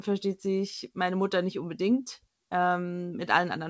versteht sich meine Mutter nicht unbedingt, ähm, mit allen anderen